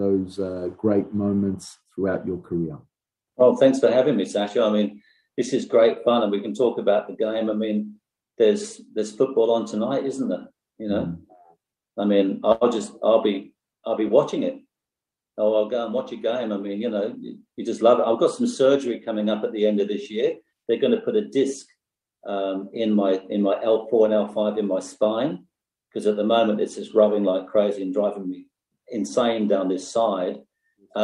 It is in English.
those uh, great moments throughout your career. Well, thanks for having me, Sasha. I mean, this is great fun, and we can talk about the game. I mean, there's there's football on tonight, isn't there? You know, mm. I mean, I'll just I'll be I'll be watching it. Oh, I'll go and watch a game. I mean, you know, you, you just love it. I've got some surgery coming up at the end of this year. They're going to put a disc um, in my in my L4 and L5 in my spine because at the moment it's just rubbing like crazy and driving me insane down this side.